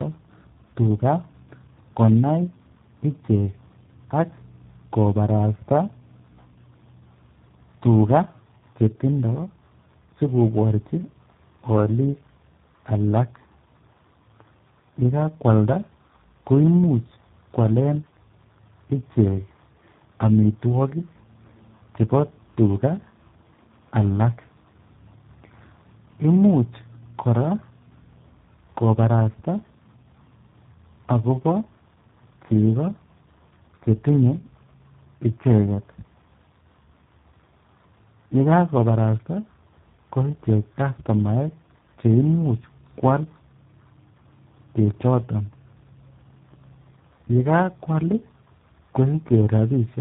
tuga konai ichek ak kobarasta tuga che tindo sikorchi olik alak. Ye kagoalda koimuch koalen ichek amitwogik chebo tuga alak. Imuch kora kobrasta agobo chego chetinye icheget. Ye kagobarasta kosich ichek kastomaek che imuch koal chechoto. Ye kagoal kosiche rabishek